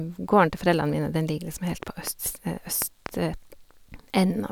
Gården til foreldrene mine, den ligger liksom helt på østs østenden